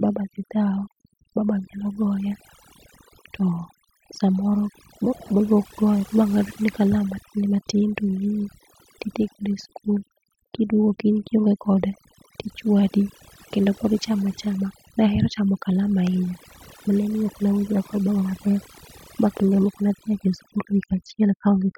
baba dhi dhaw baba nyalo goya. To samoro nyalo ng'adni kalam matin to imiyi idhi go sikul to kiduogo kiny kionge kode to ichwadi kendo pod ichamo achama. Ne ahero chamo kalam ahinya mane omiyo ok anyal kwayo babawa pesa makinde moko ne adhi nyaka sikul wik achiel ka aonge